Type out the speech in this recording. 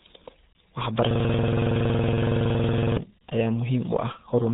Waxbarashada ayaa muhiim u ah